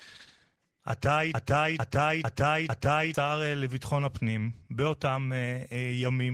אתה היית והשר אה, לביטחון הפנים באותם ימים